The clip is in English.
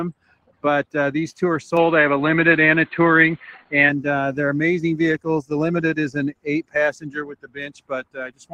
them. But uh, these two are sold. I have a limited and a touring and uh, they're amazing vehicles. The limited is an eight passenger with the bench but uh, I just wanted to